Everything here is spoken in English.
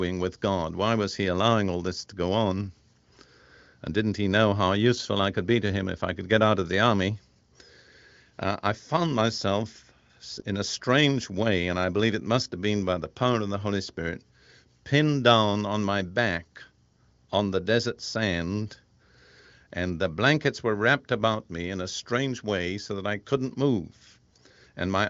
with God, why was He allowing all this to go on? And didn't He know how useful I could be to Him if I could get out of the army? Uh, I found myself in a strange way, and I believe it must have been by the power of the Holy Spirit, pinned down on my back on the desert sand and the blankets were wrapped about me in a strange way so that I couldn't move, and my